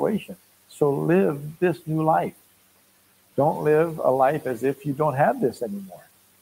situation. So live this new life. Don't live a life as if you don't have this anymore.